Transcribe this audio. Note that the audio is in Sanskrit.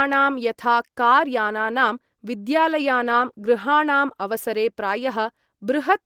यथा कार् यानानां, विद्यालयानां, गृहाणाम्, अवसरे प्रायः बृहत्